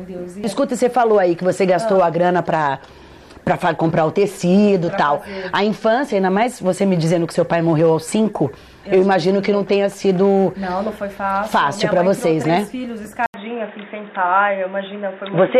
Deus. E... Escuta, você falou aí que você gastou ah. a grana pra para comprar o tecido e tal. Fazer. A infância, ainda mais você me dizendo que seu pai morreu aos cinco, eu imagino que não tenha sido. Não, não foi fácil. Fácil para vocês, né? Três filhos, escadinha, assim, sem pai. Imagina, foi muito Você,